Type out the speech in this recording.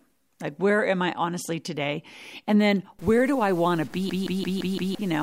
Like, where am I honestly today? And then where do I want to be? you know,